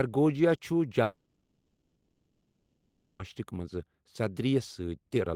سرگوجیا چھُ مشرق منٛز صدری یَس سۭتۍ تہِ